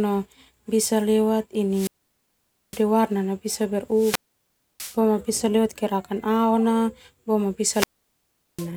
bisa lewat ini warna na bisa boma bisa lewat gerakan aona, boma